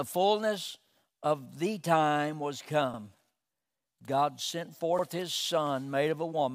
the fullness of the time was come, God sent forth his Son, made of a woman,